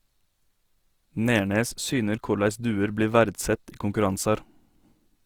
Nernes syner korleis duer blir verdsett i konkurransar.